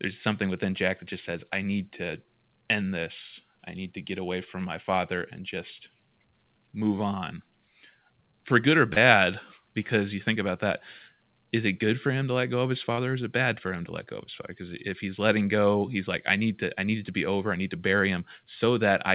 there's something within Jack that just says I need to end this. I need to get away from my father and just move on. For good or bad, because you think about that, is it good for him to let go of his father? is it bad for him to let go of his father? Because if he's letting go, he's like, I need to, I need it to be over. I need to bury him so that I